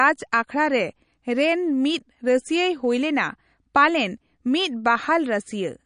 ᱨᱟᱡᱽ ᱟᱠᱷᱲᱟᱨᱮ ᱨᱮᱱ ᱢᱤᱫ ᱨᱟᱹᱥᱤᱭᱟᱹᱭ ᱦᱩᱭᱞᱮᱱᱟ, ᱯᱟᱞᱮᱱ ᱢᱤᱫ ᱵᱟᱦᱟᱞ ᱨᱟᱹᱥᱤᱭᱟᱹ ᱾